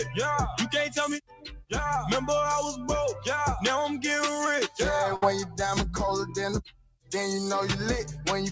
yeah You can't tell me, yeah Remember I was broke, yeah Now I'm getting rich, yeah, yeah when you diamond colder than the then you know you lit When you